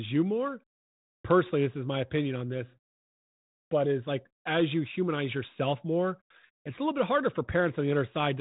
you more personally, this is my opinion on this, but is like as you humanize yourself more, it's a little bit harder for parents on the other side to